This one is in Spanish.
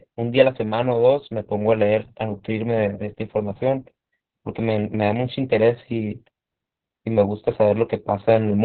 un día a la semana o dos me pongo a leer, a nutrirme de, de esta información, porque me, me da mucho interés y, y me gusta saber lo que pasa en el